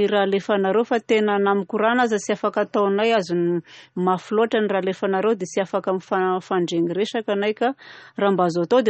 raha alefanareo fa tena na mikoragna aza tsy afaka ataonay azon'ny mafy loatra ny raha alefanareo dia tsy afaka mifa- mifandregny resaka anay ka raha mba azo atao dia